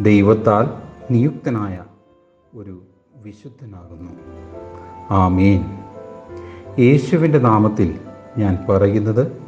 ദൈവത്താൽ നിയുക്തനായ ഒരു വിശുദ്ധനാകുന്നു ആമേൻ യേശുവിൻ്റെ നാമത്തിൽ ഞാൻ പറയുന്നത്